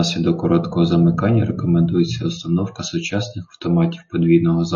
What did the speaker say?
внаслідок короткого замикання рекомендується установка сучасних автоматів подвійного